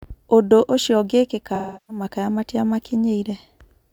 Ũndũ ũcio ũngĩkĩka makaya matiamakinyeire?